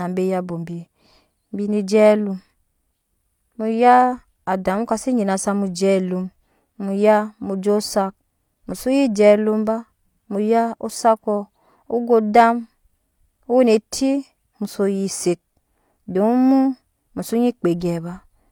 nabe yabo bi bine je alum muya ada mu kase nyina samu je alum muya mujo osak muse nyi je alumba muya ozakɔ ogo odam wene eti mu so set don mu muso nyi kpa egye ba